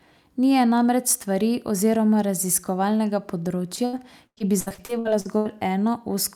Ni je namreč stvari oziroma raziskovalnega področja, ki bi zahtevalo zgolj eno, ozko